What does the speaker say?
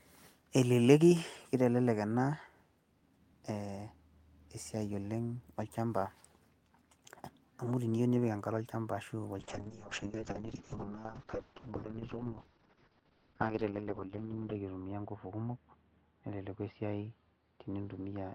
eleleki, kitelelek ena esiai oleng olchampa, amu teniyieu nipik enkare olchampa ashu olchaniaoshoki olchani, kuna kaitubulu nituuno. naa kitelelk oleng nimintoki aitumia nkifu kumok, nelelku esiai, nintumia